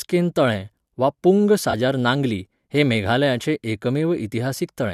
तळें वा पुंग साजार नांगली हें मेघालयाचें एकमेव इतिहासीक तळें.